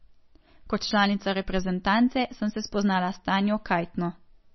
Kot članica reprezentance sem se spoznala s Tanjo Kajtno.